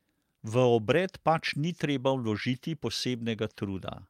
V obred pač ni treba vložiti posebnega truda.